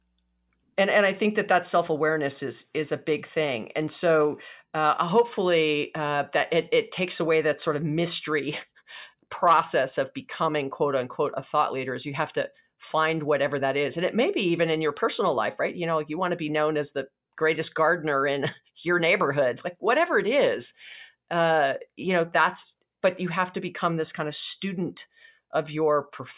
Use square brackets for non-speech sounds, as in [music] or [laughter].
And, and I think that that self awareness is is a big thing, and so uh, uh, hopefully uh, that it, it takes away that sort of mystery [laughs] process of becoming quote unquote a thought leader is you have to find whatever that is. And it may be even in your personal life, right? You know, you want to be known as the greatest gardener in [laughs] your neighborhood, like whatever it is. Uh, you know, that's, but you have to become this kind of student of your